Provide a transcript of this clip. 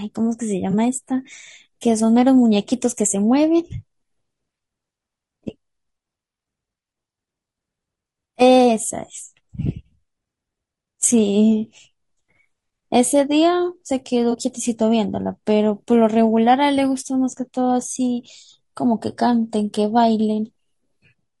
ay, ¿cómo es que se llama esta? Que son meros muñequitos que se mueven. Esa es. Sí, ese día se quedó quietecito viéndola, pero por lo regular a él le gusta más que todo así, como que canten, que bailen.